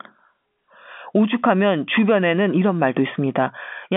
오죽하면 주변에는 이런 말도 있습니다.